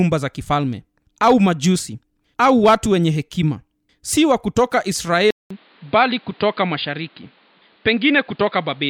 nyumba za kifalme au majusi au watu wenye hekima si wa kutoka israeli bali kutoka mashariki pengine kutoka babeli